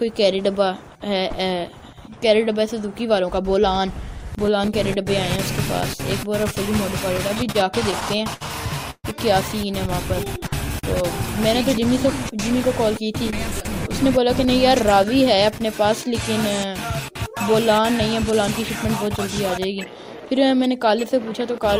कोई कैरी डब्बा है, कैरी डब्बा दुखी वालों का बोलान बोलान कैरी डब्बे आए हैं उसके पास एक बार फुली मॉडिफाइड अभी जाके देखते हैं कि क्या सीन है वहाँ पर तो मैंने तो जिमी से जिमी को कॉल की थी उसने बोला कि नहीं यार रावी है अपने पास लेकिन बोलान नहीं है बोलान की शिपमेंट बहुत जल्दी आ जाएगी फिर मैंने काले से पूछा तो